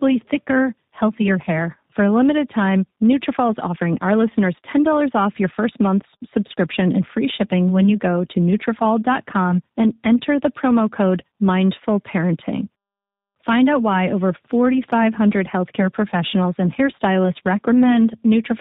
thicker, healthier hair. For a limited time, Nutrafol is offering our listeners $10 off your first month's subscription and free shipping when you go to Nutrafol.com and enter the promo code MindfulParenting. Find out why over 4,500 healthcare professionals and hairstylists recommend Nutrafol